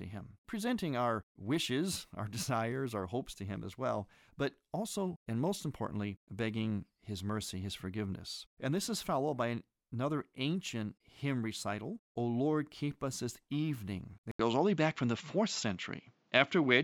Him, presenting our wishes, our desires, our hopes to Him as well, but also, and most importantly, begging His mercy, His forgiveness. And this is followed by an another ancient hymn recital, O Lord, keep us this evening, that goes all the way back from the fourth century, after